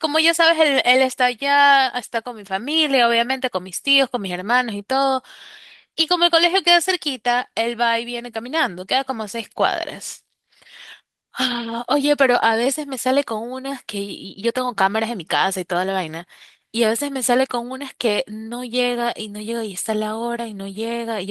como ya sabes, él, él está allá, está con mi familia, obviamente, con mis tíos, con mis hermanos y todo. Y como el colegio queda cerquita, él va y viene caminando, queda como a seis cuadras. Ah, oye, pero a veces me sale con unas que y- y yo tengo cámaras en mi casa y toda la vaina, y a veces me sale con unas que no llega y no llega y está la hora y no llega, y yo